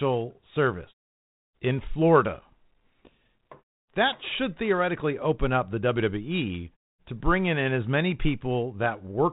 service in Florida, that should theoretically open up the WWE to bringing in as many people that work